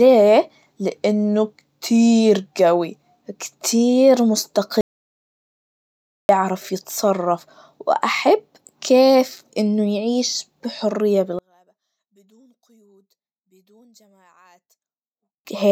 ليه؟ لأنه كتيير جوي, وكتير مستقل بعرف يتصرف, وأحب كيف إنه يعيش بحرية بالغابة, بدون قيود, بدون جماعات, وك-